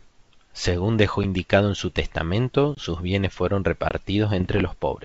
Según dejó indicado en su testamento sus bienes fueron repartidos entre los